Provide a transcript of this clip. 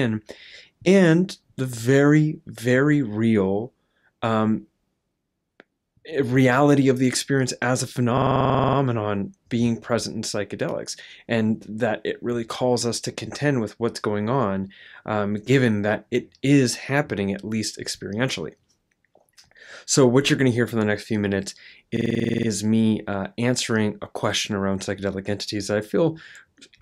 in, and the very very real um, reality of the experience as a phenomenon being present in psychedelics, and that it really calls us to contend with what's going on, um, given that it is happening at least experientially. So, what you're going to hear for the next few minutes is me uh, answering a question around psychedelic entities that I feel